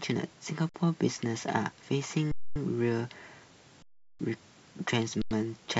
fortunate Singapore businesses are facing real